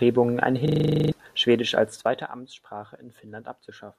Bestrebungen ein Hindernis, Schwedisch als zweite Amtssprache in Finnland abzuschaffen.